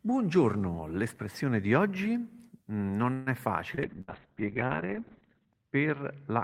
Buongiorno, l'espressione di oggi mm, non è facile da spiegare per la